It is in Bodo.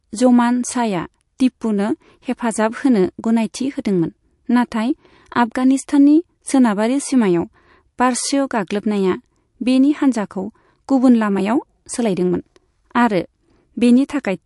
ज'मान शाहया तिपुनो हेफाजाब होनो गनायथि होदोंमोन, नाथाय आफगानिस्ताननि सोनाबारि सिमायाव पारश्य गाग्लोबनाया बेनि हान्जाखौ गुबुन लामायाव सोलायदोंमोन, आरो बेनि थाखाय